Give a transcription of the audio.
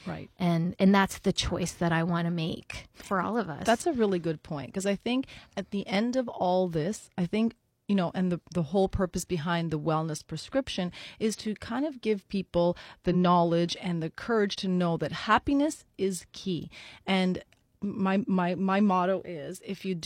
right? And and that's the choice that I want to make for all of us. That's a really good point because I think at the end of all this, I think you know, and the, the whole purpose behind the wellness prescription is to kind of give people knowledge and the courage to know that happiness is key. And my my my motto is if you do